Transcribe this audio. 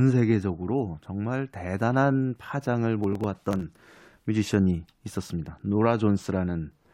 세계적으로 정말 대단한 파장을 몰고 왔던 뮤지션이 있었습니다. 노라 존스라는